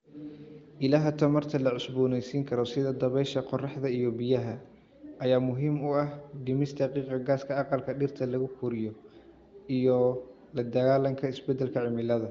Ilaha tamarta la cusboonaysiin karo sida dabaysha, qorraxda, iyo biyaha ayaa muhiim u ah dhimista qiiqa gaaska aqalka dhirta lagu koriyo iyo la dagaallanka isbedelka cimilada.